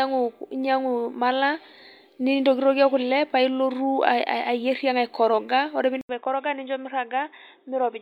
inyiang'u malaa nintokitokie kule paa ilotu ayierr tiang' aikoroga ore pee iidim aikoroga nincho mirraga, meiropijita